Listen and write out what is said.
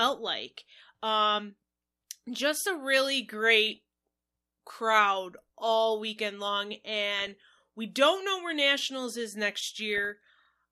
felt like. Um, just a really great crowd all weekend long. And we don't know where Nationals is next year.